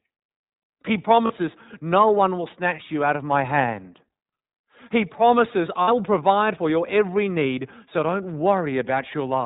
He promises, no one will snatch you out of my hand. He promises, I will provide for your every need, so don't worry about your